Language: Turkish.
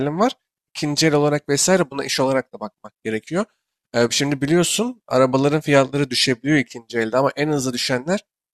var. İkinci el olarak vesaire buna iş olarak da bakmak gerekiyor. Ee, şimdi biliyorsun arabaların fiyatları düşebiliyor ikinci elde ama en hızlı düşenler